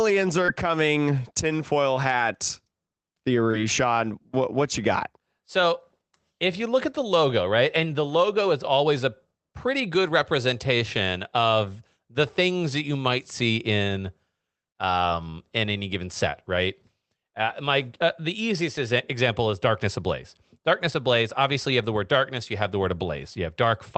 aliens are coming tinfoil hat theory. Sean, what, what you got? So if you look at the logo, right, and the logo is always a pretty good representation of the things that you might see in um, in any given set, right? Uh, my uh, the easiest is, uh, example is darkness ablaze. Darkness ablaze. Obviously, you have the word darkness. You have the word ablaze. You have dark